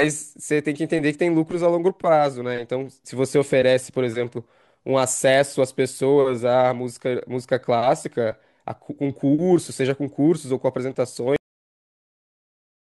mas você tem que entender que tem lucros a longo prazo, né? Então, se você oferece, por exemplo, um acesso às pessoas à música, música clássica, a cu- com cursos, seja com cursos ou com apresentações